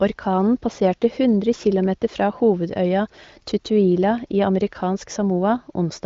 Orkanen passerte 100 kilometer fra hovedøya Tutuila i Amerikansk Samoa